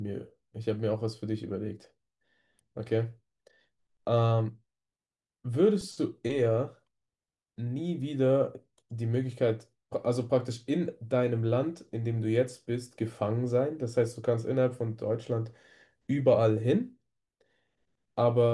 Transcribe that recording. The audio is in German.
Mir, ich habe mir auch was für dich überlegt. Okay. Ähm, Würdest du eher nie wieder die Möglichkeit, also praktisch in deinem Land, in dem du jetzt bist, gefangen sein? Das heißt, du kannst innerhalb von Deutschland überall hin, aber